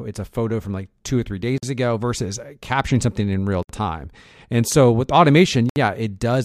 it's a photo from like two or three days ago versus capturing something in real time. And so with automation, yeah, it does